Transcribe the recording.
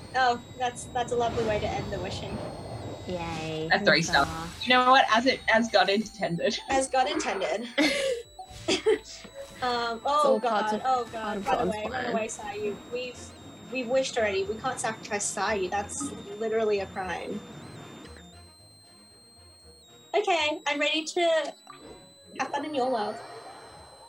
Oh, that's that's a lovely way to end the wishing. Yay. A three star. You know what? As it as God intended. As God intended. um, oh, God. Of, oh God. By the way, run away, Sayu. We've we've wished already. We can't sacrifice Sayu. That's literally a crime. Okay, I'm ready to have fun in your world.